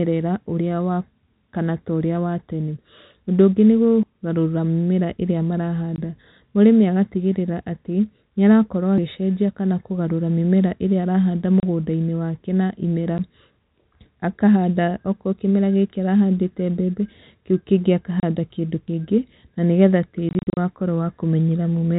kĩmeerera ũrĩa wa kana ta ũrĩa wa tene. Ũndũ ũngĩ nĩ gũgarũra mĩmera ĩrĩa marahanda. Mũrĩmi agatigĩrĩra atĩ, nĩ arakorwo agĩcenjia kana kũgarũra mĩmera ĩrĩa arahanda mũgũnda-inĩ wake na imera. Akahanda okorwo kĩmera gĩkĩ arahandĩte mbembe, kĩu kĩngĩ akahanda kĩndũ kĩngĩ, na nĩgetha tĩĩri ndũgakorwo wa kũmenyera mũmera